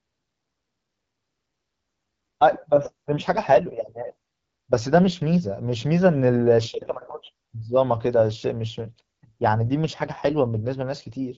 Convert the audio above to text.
أي- بس ده مش حاجة حلوة يعني بس ده مش ميزة مش ميزة إن الشركة ما تكونش منظمة كده الشيء مش يعني دي مش حاجة حلوة بالنسبة لناس كتير